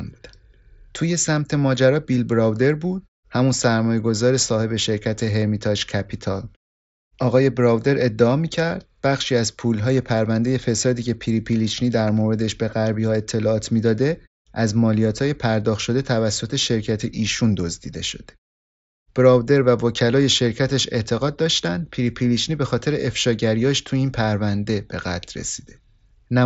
بودن. توی سمت ماجرا بیل براودر بود همون سرمایه گذار صاحب شرکت هرمیتاج کپیتال آقای براودر ادعا می کرد بخشی از پولهای پرونده فسادی که پریپیلیچنی در موردش به غربی ها اطلاعات میداده از مالیات های پرداخت شده توسط شرکت ایشون دزدیده شده. براودر و وکلای شرکتش اعتقاد داشتند پریپیلیچنی به خاطر افشاگریاش تو این پرونده به قتل رسیده.